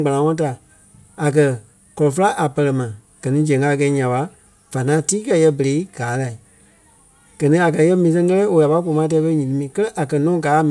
kpanaŋɔɔ ta. A kɛ̀ kɔlɔ-fela a pɛlɛ ma gɛ ni zɛŋ a gɛ̀i nya ɓa va ŋaŋ tii kɛ yɛ berei gaa lai. Gɛ ni a kɛ̀ yɛ mii sɛŋ lɛ́lɛɛ owei a pɔri kpoma tɛɛ ípɔ í nyiti mii kɛlɛ a kɛ̀ nɔ gaa a